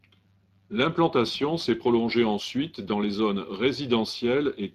L'implantation s’est prolongée ensuite dans les zones résidentielles et